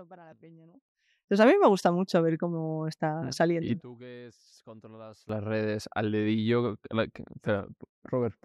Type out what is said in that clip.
para la mm. peña, ¿no? Entonces a mí me gusta mucho ver cómo está mm. saliendo. Y tú que controlas las redes al dedillo, Robert,